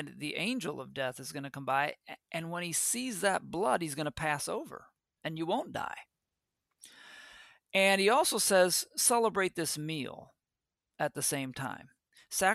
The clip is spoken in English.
and the angel of death is going to come by. And when he sees that blood, he's going to pass over, and you won't die. And he also says, celebrate this meal at the same time.